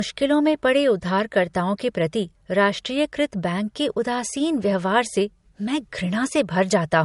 मुश्किलों में पड़े उधारकर्ताओं के प्रति राष्ट्रीयकृत बैंक के उदासीन व्यवहार से मैं घृणा से भर जाता